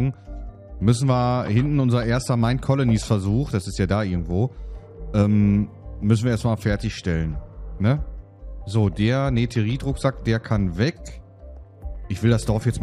müssen wir hinten unser erster Mind Colonies Versuch, das ist ja da irgendwo, ähm, müssen wir erstmal fertigstellen. Ne? So, der Neterit-Rucksack, der kann weg. Ich will das Dorf jetzt